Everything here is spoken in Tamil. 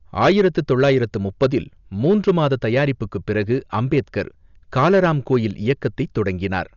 ஆயிரத்து தொள்ளாயிரத்து முப்பதில், மூன்று மாத தயாரிப்புக்குப் பிறகு அம்பேத்கர் காலராம் கோயில் இயக்கத்தைத் தொடங்கினார்.